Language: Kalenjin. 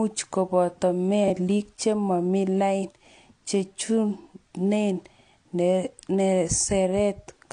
koboto melik chemomi lain, chuchunet neseretat,